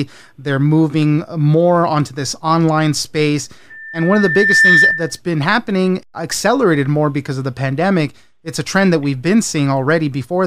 they're moving more onto this online space. And one of the biggest things that's been happening, accelerated more because of the pandemic, it's a trend that we've been seeing already before